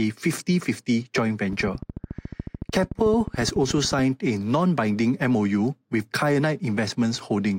a 50 50 joint venture. Keppel has also signed a non binding MOU with Kyanite Investments Holdings,